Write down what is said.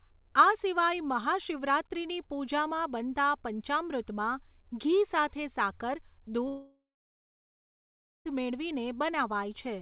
આ સિવાય મહાશિવરાત્રિની પુજામાં બનતા પંચામૃતમાં ઘી સાથે સાકર, દૂધ, મેળવીને બનાવાય છે.